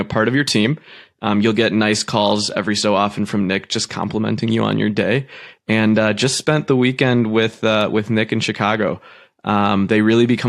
a part of your team. Um, you'll get nice calls every so often from Nick, just complimenting you on your day. And uh, just spent the weekend with uh, with Nick in Chicago. Um, they really become